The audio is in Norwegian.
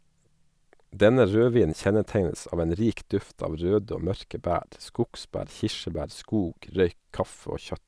Denne rødvinen kjennetegnes av en rik duft av røde og mørke bær, skogsbær, kirsebær, skog, røyk, kaffe og